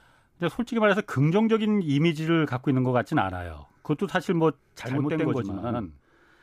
근데 솔직히 말해서 긍정적인 이미지를 갖고 있는 것 같진 않아요. 그것도 사실 뭐 잘못된 거지만은